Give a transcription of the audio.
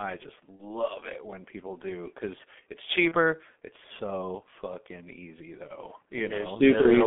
I just love it when people do because it's cheaper. It's so fucking easy though. You know, super no